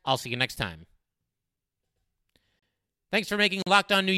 I'll see you next time. Thanks for making Locked On New